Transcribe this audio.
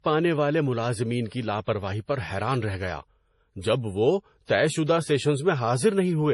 پانے والے ملازمین کی لا پرواہی پر حیران رہ گیا جب وہ طے شدہ سیشنز میں حاضر نہیں ہوئے۔